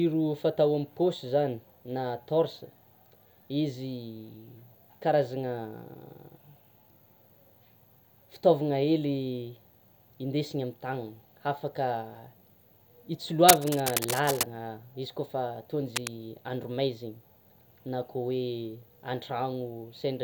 jiro fatao amin'ny pôsy zany na torche izy karazana fitaovana hely indesina amin'ny tanana hafaka hitsiloavana lalana izy koa fa tônjy andro maizana, na koa hoe an-trano sendra